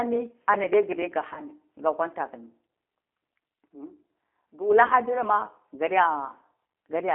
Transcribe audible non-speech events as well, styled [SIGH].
ami da kude ka hani akwa dakuni umm [HESITATION] laka firnima kada